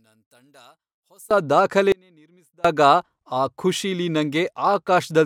ನನ್ ತಂಡ ಹೊಸ ದಾಖಲೆನೇ ನಿರ್ಮಿಸ್ದಾಗ ಆ ಖುಷಿಲಿ ನಂಗೆ ಆಕಾಶ್ದಲ್